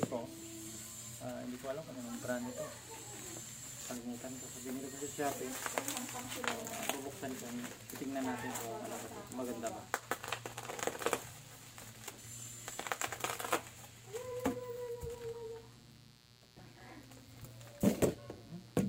ko uh, hindi ko alam kung anong brand ito kalimutan ko. So, binili ko sa Shopee. Eh. bubuksan ko. Titingnan natin kung ano maganda ba.